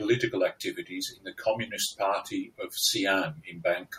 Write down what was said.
political activities in the Communist Party of Siam in Bangkok.